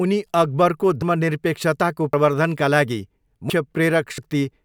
उनी अकबरको धर्मनिरपेक्षताको प्रवर्द्धनका लागि मुख्य प्ररेक शक्ति